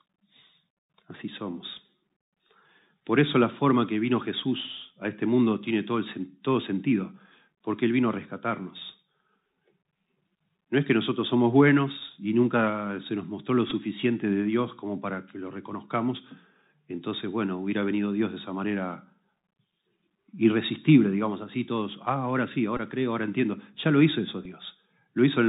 Así somos. Por eso la forma que vino Jesús a este mundo tiene todo, todo sentido, porque Él vino a rescatarnos. No es que nosotros somos buenos y nunca se nos mostró lo suficiente de Dios como para que lo reconozcamos, entonces, bueno, hubiera venido Dios de esa manera irresistible, digamos así, todos, ah, ahora sí, ahora creo, ahora entiendo. Ya lo hizo eso Dios. Lo hizo en el